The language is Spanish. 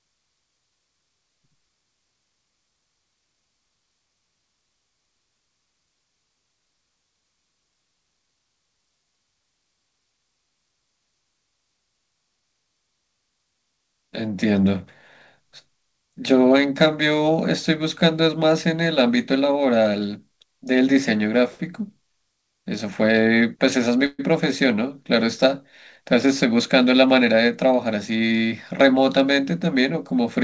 Entiendo. Yo en cambio estoy buscando es más en el ámbito laboral del diseño gráfico. Eso fue, pues esa es mi profesión, ¿no? Claro está. Entonces estoy buscando la manera de trabajar así remotamente también o como